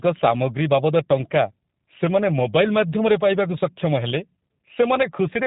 ସାମଗ୍ରୀ ବାବଦ ଟଙ୍କା ସେମାନେ ମୋବାଇଲ୍ ମାଧ୍ୟମରେ ପାଇବାକୁ ସକ୍ଷମ ହେଲେ ସେମାନେ ଖୁସିରେ